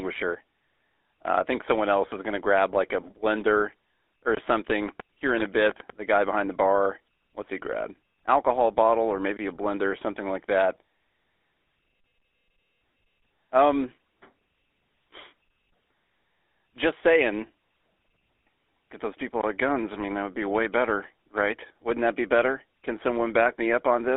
extinguisher. Uh, I think someone else is going to grab like a blender or something here in a bit. The guy behind the bar, what's he grab? Alcohol bottle or maybe a blender or something like that. Um, just saying, get those people at guns. I mean, that would be way better right? Wouldn't that be better? Can someone back me up on